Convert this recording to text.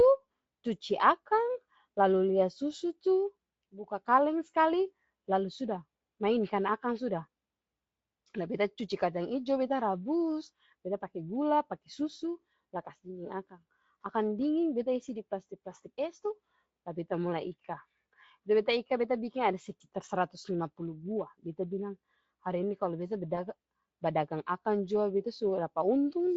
tuh cuci akang lalu lia susu tuh buka kaleng skali lalu suda mainkan akang suda, lah beta cuci kacang ijo beta rabus, beta pake gula, pake susu, lah kas dinging akang. Akang dinging beta isi diplastik-plastik es tuh lah beta mulai ika, itu beta ika beta biking ada sekitar sratus lima pulu buah beta bilang hari ini kalu beta bada-badagang akang jua beta su dapa untung